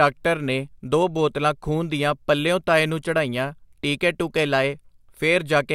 doctor ਨੇ ਦੋ ਬੋਤਲਾ ਖੂਨ ਦੀਆਂ ਪੱਲਿਓ ਤਾਏ ਨੂੰ ਚੜਾਈਆ ਟੀਕੇ ਟੁਕੇ ਲਾਏ ਫੇਰ ਜਾਕੇ